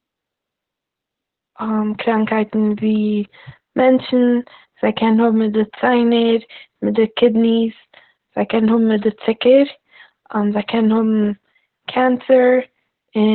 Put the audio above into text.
קראנקייטן ווי מענטשען, זיי קענען האבן אין די ציינער מיט די קידני'ס זיי קענען האבן מיט די צוקער זיי קענען האבן קענסער און